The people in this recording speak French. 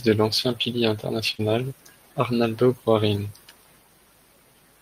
de l'ancien pilier international Arnaldo Gruarin.